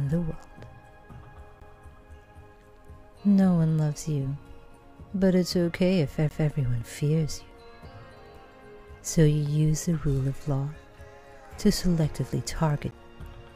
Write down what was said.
the world. No one loves you, but it's okay if everyone fears you. So you use the rule of law to selectively target